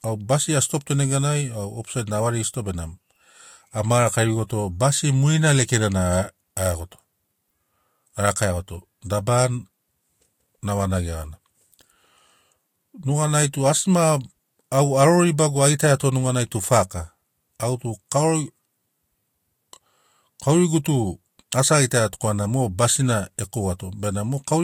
au bas ia stopto neganai ofsaid na a varigisito benamo ama raka rigoto basi murina lekena na a a iagoto a raka iagoto dabara na vanagia gana nuganai tu asi ma au aroriba agitaiato tu faka au tu kau kaurigu tu asi agitaiato korana mo basin a ekouato benamo mo kaurigu